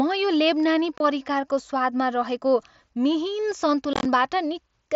म यो लेबनानी परिकारको स्वादमा रहेको मिहिन सन्तुलनबाट निकै